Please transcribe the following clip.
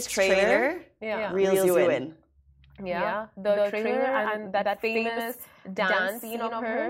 trailer yeah. reels you in. Yeah, the trailer and that famous dance scene of